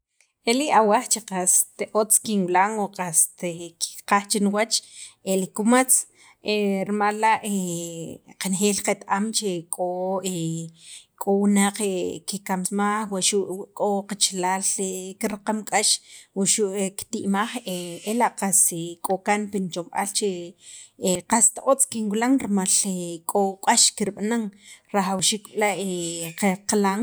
E li awaj che qast otz kinwilan o qast kiqaj chiniwach e li kumatz rimal la' qanejeel qet- am che k'o k'o wunaq ke kikamsimaj wuxu' k'o kachalal kiraqam k'ax wuxu' kiti'maj ela' qas k'o kaan pi nichomb'aal che qast ptz kinwilan rimal k'o k'ax kirb'anan rajawxiik b'la' qaqilan